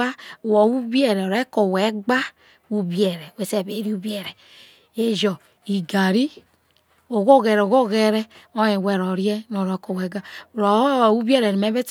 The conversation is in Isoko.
ejo igari oghoghere who ro re woho ubere na